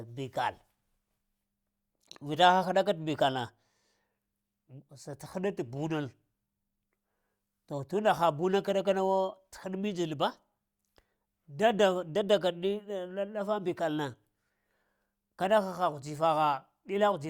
mbikal, vita hah-ɗaka tə mbikalana sət'həɗ tə bunal to tunda ha buna kəɗakanawo tə həɗ minjil ba, dada-dadaka dil ɗafa mbikal na kaɗa haha hudzifa ghaɗila huɗzifa